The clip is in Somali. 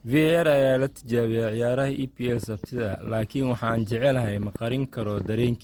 VAR ayaa la tijaabiyaa ciyaaraha EPL Sabtida ''Laakiin waxa aan jecelahay ma qarin karo